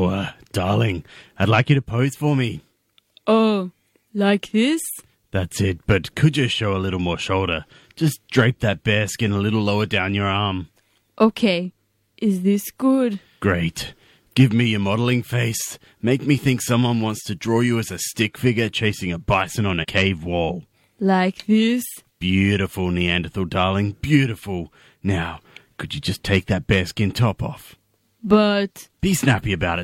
uh, darling, I'd like you to pose for me. Oh, like this? That's it, but could you show a little more shoulder? Just drape that bear skin a little lower down your arm. Okay, is this good? Great. Give me your modeling face. Make me think someone wants to draw you as a stick figure chasing a bison on cave wall. Like this? Beautiful, Neanderthal darling, beautiful. Now, could you just take that bearskin top off? But. Be snappy about it,